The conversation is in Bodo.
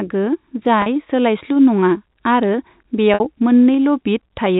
बाहागो जाय सोलायस्लु नङा आरो बेयाव मोननैल' बिट थायो।